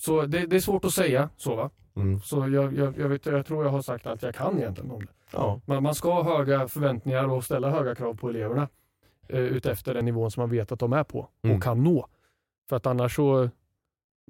Så det, det är svårt att säga så va? Mm. Så jag, jag, jag, vet, jag, tror jag har sagt allt jag kan egentligen om det. Ja. Man, man, ska ha höga förväntningar och ställa höga krav på eleverna eh, utefter den nivån som man vet att de är på mm. och kan nå. För att annars så,